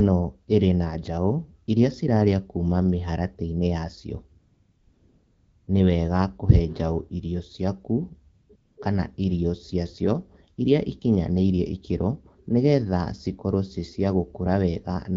ĩno ĩrĩ na njaũ iria irarĩa kuma mĩharatĩ-inĩ yacio. Nĩwega kũhe njaũ irio ciaku kana irio ciacio, iria ikinyanĩirie ikĩro nĩ getha cikorwo ciĩ cia gũkũra wega